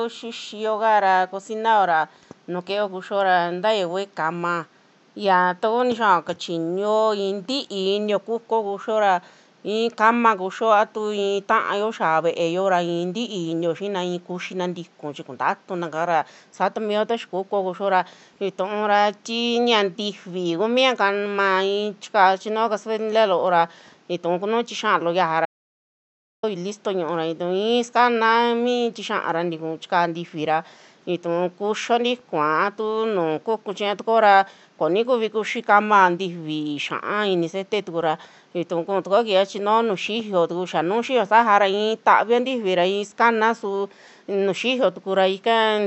xixiokara cocinao ra nuu keeo kuxio ra taya kua kaama, ia taku nixaao kachiñuo i'i ntii inio kukuo kuxio ra i'i kama kuxio a tuu i'i taayo xia ve'eo ra in tii inio xiia i'i kuxina tiku chi kunatunaka ra saatu mio taxa kukuo kuxio ra vituu ra tii ña ntifi kumia i'i chikao chinuo cazuela loora vituu kunuu ixiaa loo xiaja ra yoo ilisto ñuú ra itu i'i sakanao mi tixiaa ra tiku chikao tifira vituu kuxio tivaa a tuu nu kukuchiña tukuora konikuvi kuxi kamao tifi xia'a ini cetetuku vitu kuu tukuo kiioa chinuo nuju xiiyo tuku, xaa nuu xiiyo saja ra i'in tavio tifi ra i'i sakanao su nuju xiiyo tukura ika